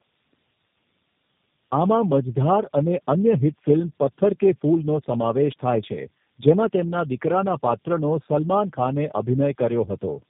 આમાં 'મજધાર' અને અન્ય હિટ ફિલ્મ 'પથ્થર કે ફૂલ'નો સમાવેશ થાય છે, જેમાં તેમના દીકરાના પાત્રનો સલમાન ખાને અભિનય કર્યો હતો.